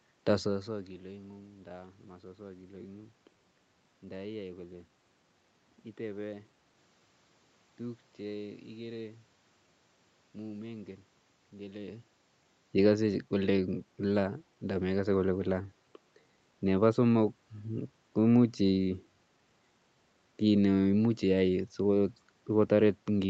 tos ata kiloishek chuu itepe kora tuku chemengen imwachi ngwamin kila anan